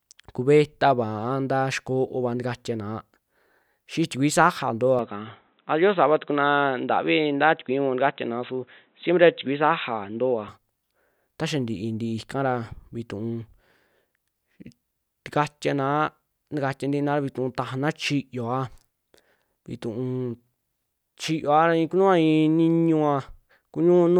Cubetava a ntaa xikoova ntikatiaana xii tikuii saja ntoaka a yoo sava tukunaa ntavi ntaa tikui u'un ntikatiana, su siempre tikui sajaa ntooa ta xa ntii tii kara tuu ntikatiaana, ntakatia ntiina vituu najaana chiooa vituu, chioa i'i kunua i'iniñu vaa kuñu-